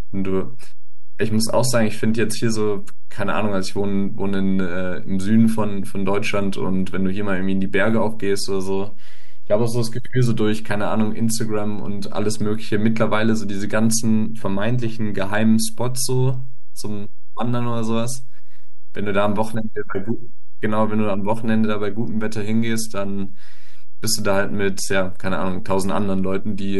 wenn du, ich muss auch sagen, ich finde jetzt hier so, keine Ahnung, also ich wohne, wohne in, äh, im Süden von, von Deutschland und wenn du hier mal irgendwie in die Berge auch gehst oder so, ich habe auch so das Gefühl, so durch, keine Ahnung, Instagram und alles Mögliche, mittlerweile so diese ganzen vermeintlichen geheimen Spots so zum Wandern oder sowas, wenn du da am Wochenende bei gut, genau, wenn du am Wochenende da bei gutem Wetter hingehst, dann bist du da halt mit, ja, keine Ahnung, tausend anderen Leuten, die